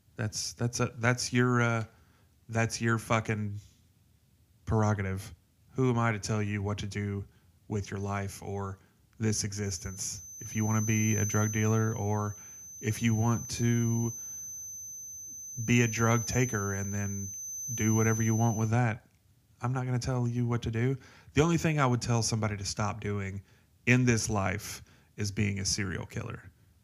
that's that's a that's your uh, that's your fucking prerogative. Who am I to tell you what to do with your life or this existence? If you want to be a drug dealer or if you want to be a drug taker and then do whatever you want with that, I'm not going to tell you what to do. The only thing I would tell somebody to stop doing in this life is being a serial killer